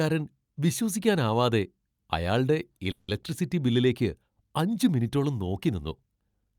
വിശ്വസിക്കാനാവാതെ അയാൾടെ ഇലക്ട്രിസിറ്റി ബില്ലിലേയ്ക്ക് അഞ്ച് മിനിറ്റോളം നോക്കി നിന്നു,